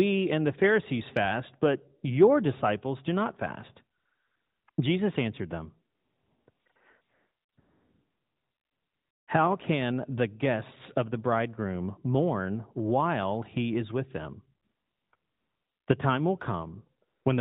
we and the Pharisees fast, but your disciples do not fast? Jesus answered them How can the guests of the bridegroom mourn while he is with them? The time will come when the